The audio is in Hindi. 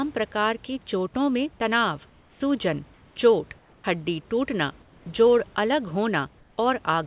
प्रकार की चोटों में तनाव, सूजन, चोट, हड्डी टूटना, जोड़ अलग होना और